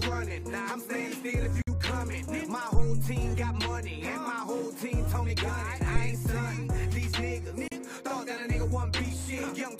running. I'm staying still if you coming. My whole team got money, and my whole team Tony got I ain't son. These niggas thought that a nigga wouldn't be shit. Young